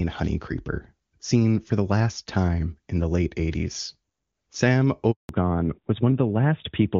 honey creeper, seen for the last time in the late 80s. Sam Ohugan was one of the last people